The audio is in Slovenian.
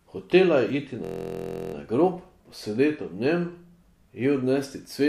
Hotela je iti na grob, posedeti ob njem, ji odnesti